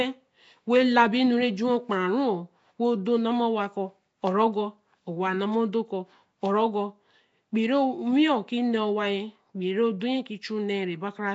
wen la bi e nure ju okpun re ru. odo e ma owa ko or ru gor. owa ela odo ko or ru gor. epeii re wī yo kī ne owa peii ru odo ki chu neē re ba ka